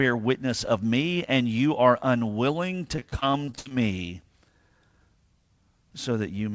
bear witness of me, and you are unwilling to come to me so that you